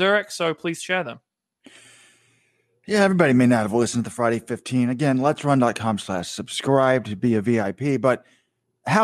Zurich, so please share them. Yeah, everybody may not have listened to the Friday 15. Again, let's run.com slash subscribe to be a VIP. But how